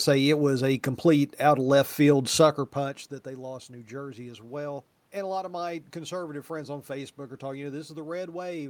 say, it was a complete out of left field sucker punch that they lost New Jersey as well. And a lot of my conservative friends on Facebook are talking, you know, this is the red wave.